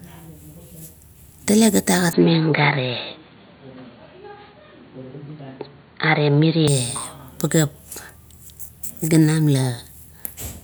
tale gat agatmeng gare, are mire pageap ginam, laman